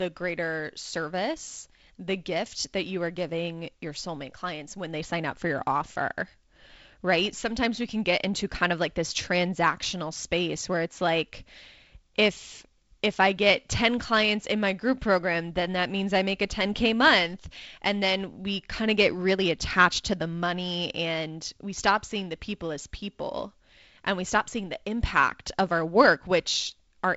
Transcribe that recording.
greater service, the gift that you are giving your soulmate clients when they sign up for your offer. Right? Sometimes we can get into kind of like this transactional space where it's like if if I get 10 clients in my group program, then that means I make a 10K month. And then we kind of get really attached to the money and we stop seeing the people as people and we stop seeing the impact of our work, which our